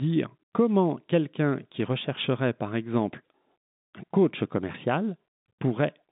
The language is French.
dire comment quelqu'un qui rechercherait par exemple un coach commercial pourrait